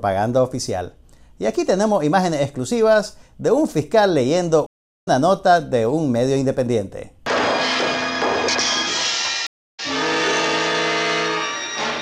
propaganda oficial. Y aquí tenemos imágenes exclusivas de un fiscal leyendo una nota de un medio independiente.